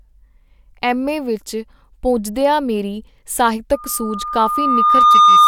M. A. ਵਿਚ ਪੁਜਦੀਆਂ ਮੇਰੀ ਸਾਹਿਤਕ ਸੂਝ ਕਾਫੀ ਨਿੱਖਰ ਚੁਕੀ